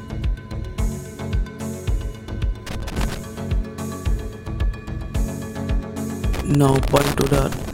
Now point to the